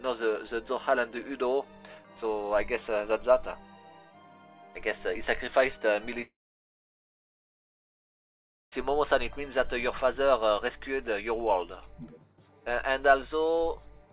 know, the, the Zohal and the Udo, so I guess uh, that's that. I guess uh, he sacrificed uh, Miltia so Momo-san, it means that uh, your father rescued your world. and also,